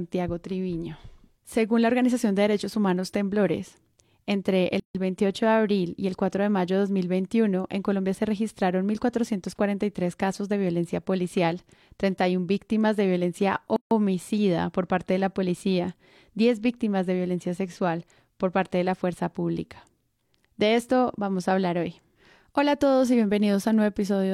Santiago Triviño. Según la Organización de Derechos Humanos Temblores, entre el 28 de abril y el 4 de mayo de 2021, en Colombia se registraron 1.443 casos de violencia policial, 31 víctimas de violencia homicida por parte de la policía, 10 víctimas de violencia sexual por parte de la fuerza pública. De esto vamos a hablar hoy. Hola a todos y bienvenidos a un nuevo episodio